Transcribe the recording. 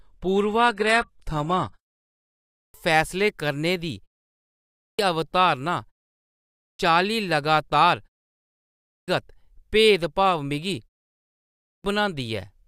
पूर्वाग्रह थमां फैसले करने दी अवधारणा, चाल्ली लगातार प्रणालीगत भेद-भाव, मिगी बनांदी ऐ।